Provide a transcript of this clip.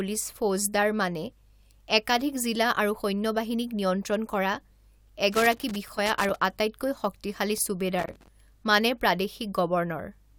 Police ফৌজদাৰ মানে একাধিক জিলা আৰু সৈন্যবাহিনীক নিয়ন্ত্ৰণ কৰা এগৰাকী বিষয়া আৰু আটাইতকৈ শক্তিশালী ছুবেদাৰ মানে প্ৰাদেশিক গৱৰ্ণৰ।